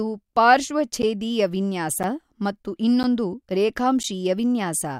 ಪಾರ್ಶ್ವಛೇದೀಯ ವಿನ್ಯಾಸ ಮತ್ತು ಇನ್ನೊಂದು ರೇಖಾಂಶೀಯ ವಿನ್ಯಾಸ.